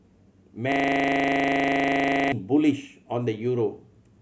many bullish on the euro